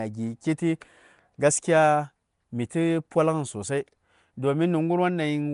gingən kitn gaskiya mi polngəni sosai domin gaerwon daŋ